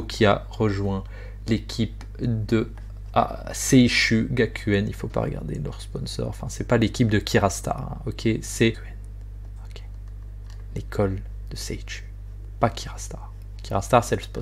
qui a rejoint l'équipe de ah, Seishu Gakuen. Il ne faut pas regarder leur sponsor. Enfin, n'est pas l'équipe de Kirastar. Hein. ok, c'est L'école de Seishu, pas Kirastar. Star c'est le